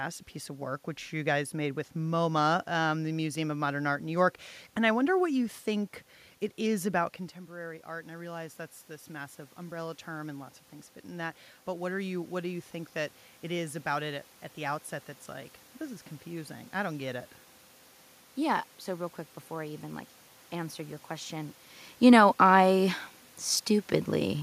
a piece of work which you guys made with MoMA, um, the Museum of Modern Art in New York, and I wonder what you think it is about contemporary art. And I realize that's this massive umbrella term, and lots of things fit in that. But what are you? What do you think that it is about it at, at the outset that's like this is confusing? I don't get it. Yeah. So real quick before I even like answer your question, you know, I stupidly